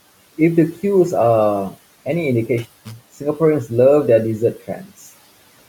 if the queues are any indication Singaporeans love their dessert trends